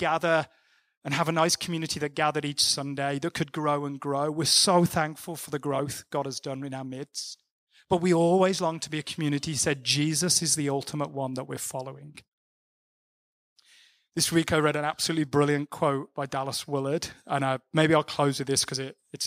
gather and have a nice community that gathered each Sunday that could grow and grow. We're so thankful for the growth God has done in our midst. But we always long to be a community said Jesus is the ultimate one that we're following. This week I read an absolutely brilliant quote by Dallas Willard, and I, uh, maybe I'll close with this because it, it